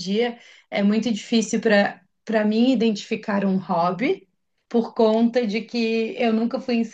dia é muito difícil para para mim identificar um hobby por conta de que eu nunca fui